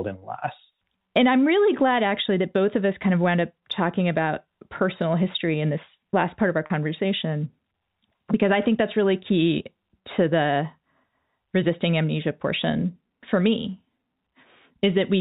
and lasts. And I'm really glad actually that both of us kind of wound up talking about personal history in this last part of our conversation, because I think that's really key to the resisting amnesia portion for me is that we